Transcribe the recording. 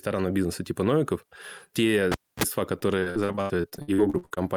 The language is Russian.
ресторанного бизнеса типа Новиков, те средства, которые зарабатывает его группа компаний,